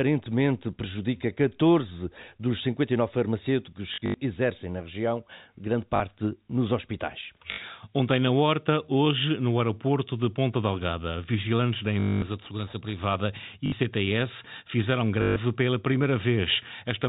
aparentemente prejudica 14 dos 59 farmacêuticos que exercem na região, grande parte nos hospitais. Ontem na Horta, hoje no aeroporto de Ponta Delgada, vigilantes da empresa de segurança privada ICTS fizeram greve pela primeira vez. Esta